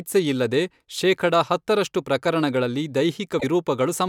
ಚಿಕಿತ್ಸೆಯಿಲ್ಲದೆ, ಶೇಖಡ ಹತ್ತರಷ್ಟು ಪ್ರಕರಣಗಳಲ್ಲಿ ದೈಹಿಕ ವಿರೂಪಗಳು